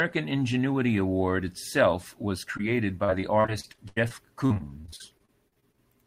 American Ingenuity Award itself was created by the artist Jeff Koons.